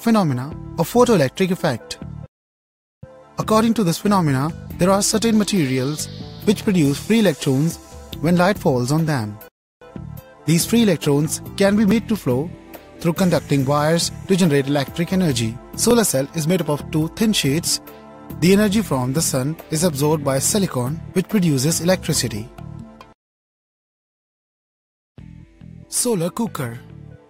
phenomena of photoelectric effect. According to this phenomena, there are certain materials which produce free electrons when light falls on them. These free electrons can be made to flow through conducting wires to generate electric energy. Solar cell is made up of two thin sheets the energy from the sun is absorbed by silicon which produces electricity. Solar cooker